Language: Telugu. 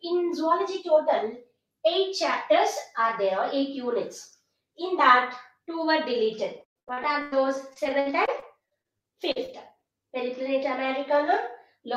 in zoology total eight chapters are there are eight units in that two were deleted what are those seventh and fifth పెరిప్లనేట్ అమెరికానా